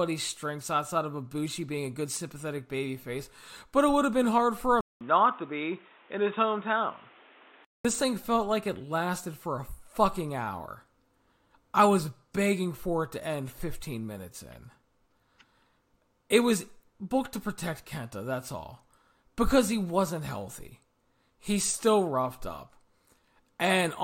strengths outside of Ibushi being a good sympathetic babyface, but it would have been hard for him not to be in his hometown. This thing felt like it lasted for a fucking hour. I was begging for it to end 15 minutes in. It was booked to protect Kenta, that's all. Because he wasn't healthy. He's still roughed up. And